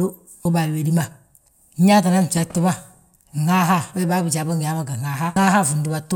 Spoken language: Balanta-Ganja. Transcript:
ngóba a wédi ma, nñaatinan gjagtu ma, nhaha, ge bâa bijaa ma ngi yaa ma ginhaha, nhaha fi fndúbatu